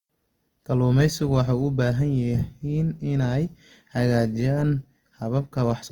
Kalluumaysigu waxay u baahan yihiin inay hagaajiyaan hababka wax